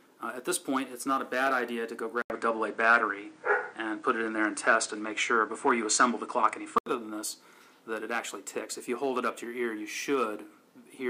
Uh, at this point, it's not a bad idea to go grab a double A battery and put it in there and test and make sure before you assemble the clock any further than this that it actually ticks. If you hold it up to your ear, you should hear